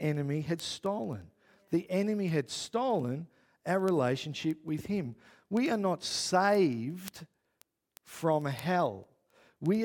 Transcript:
enemy had stolen. The enemy had stolen our relationship with him. We are not saved from hell. We